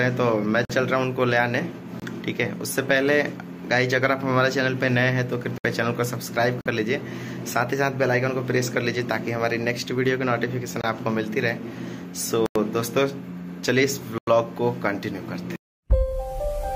हैं तो मैं चल रहा हूँ उनको ले आने ठीक है उससे पहले गाइज अगर आप हमारे चैनल पर नए हैं तो कृपया चैनल को सब्सक्राइब कर लीजिए साथ ही साथ बेल आइकन को प्रेस कर लीजिए ताकि हमारी नेक्स्ट वीडियो की नोटिफिकेशन आपको मिलती रहे सो so, दोस्तों चलिए इस ब्लॉग को कंटिन्यू करते हैं